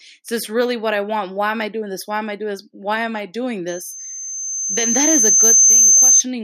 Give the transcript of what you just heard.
is this really what I want? Why am I doing this? Why am I doing this? Why am I doing this? Then that is a good thing. Questioning